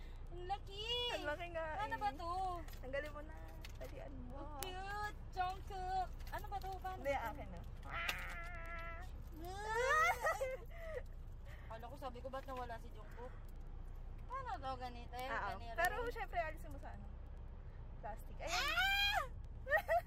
Ang nga Ano ba eh. to? Tanggalin mo na. Talian mo. Oh, cute! Jungkook! Ano ba to? Paano? Hindi, akin na. Ah! Kala ko sabi ko ba't nawala si Jungkook? Paano daw ganito? Eh, ah, oh. ganito pero rin. syempre, alisin mo sa ano? Plastic. Ayan. Ah!